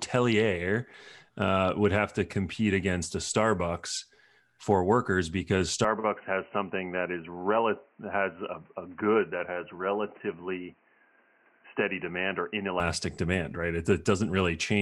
hotelier uh, would have to compete against a Starbucks for workers because Starbucks has something that is relative has a, a, good that has relatively steady demand or inelastic demand, right? It, it doesn't really